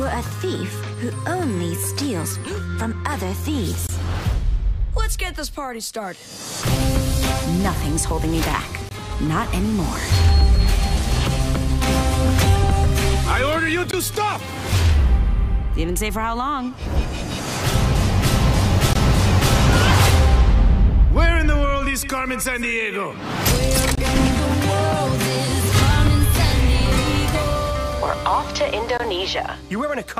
were a thief who only steals from other thieves. Let's get this party started. Nothing's holding me back. Not anymore. I order you to stop! Didn't say for how long. Where in the world is Carmen Sandiego? Indonesia. You wearing a